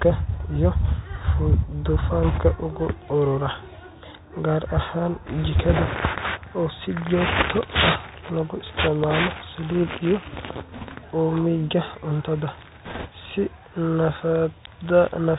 iyo dufanka ugu urura, gaar ahaan jikada oo si joogto ah looga isticmaalo saliid iyo uumiga cuntada. Si